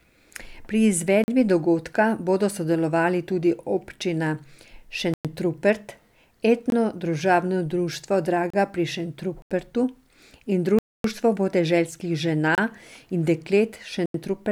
Pri izvedbi dogodka bodo sodelovali tudi Občina Šentrupert, Etno družabno društvo Draga pri Šentrupertu in Društvo podeželskih žena in deklet